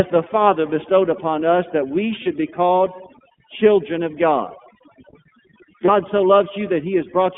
the Father bestowed upon us that we should be called children of God? God so loves you that He has brought